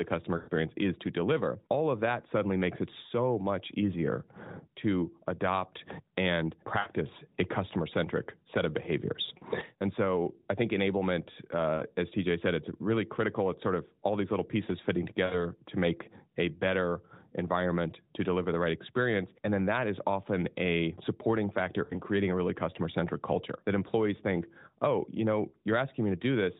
customer experience is to deliver. All of that suddenly makes it so much easier to adopt and practice a customer centric set of behaviors. And so I think enablement, uh, as TJ said, it's really critical. It's sort of all these little pieces fitting together to make a better environment to deliver the right experience. And then that is often a supporting factor creating a really customer centric culture that employees think, oh, you know, you're asking me to do this,